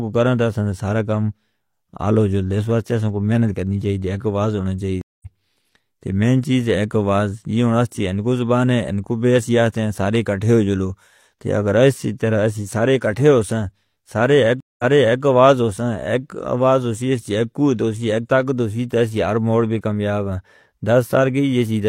کو کرنا تھا، سارا کام آلو جولی ہے، اس واسطے اسان کو محنت کرنی چاہئے، ایک آواز ہونا چاہئے، تو مین چیز ہے ایک آواز یہاں واسطے، ان کو زبان ہے، ان کو بیس یہ آتے ہیں، سارے کٹھے ہو جولو، اگر اس طرح اسی سارے کٹھے ہو سن، سارے ایک آواز ہو سن، ایک آواز اسی اسی، ایک قوت ہو سی، ایک طاقت ہو سی، تو اسی ہر موڑ بھی کامیاب ہیں۔ دس سال گئی یہ سی،